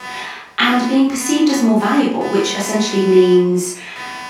and being perceived as more valuable, which essentially means